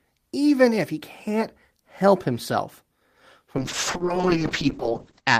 even if he can't help himself from throwing people